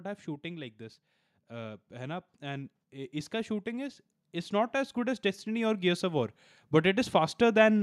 have shooting like this है ना and इसका shooting is it's not as good as Destiny और Gears of War but it is faster then